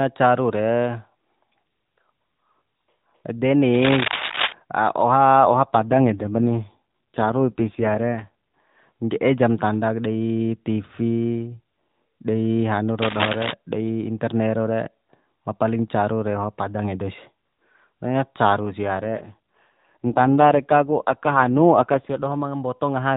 caru re deni oha oha padang edem pani caru ipi sia re ngge'e jam ntandak dei tivi dei hanu rau doho re dei internet rau re ma paling caru re oha padang edes caru sia re ntanda reka ku aka hanu aka sia doho ma mboto ngaha